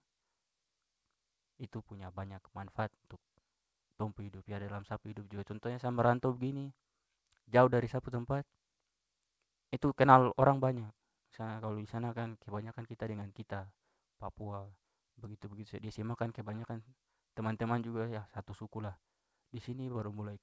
Itu punya banyak manfaat untuk tong pu hidup ya dalam sa pu hidup juga. Contohnya sa merantau begini jauh dari sa pu tempat itu kenal orang banyak. Misalnya kalau di sana kan kebanyakan kita dengan kita, papua, begitu-begitu sa. Di SMA kan kebanyakan teman-teman juga ya satu suku lah. Di sini baru mulai